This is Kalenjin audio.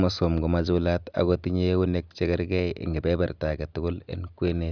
komachulat ago tinye eunek chekerkerkei en keberberta agetugul en kwenet.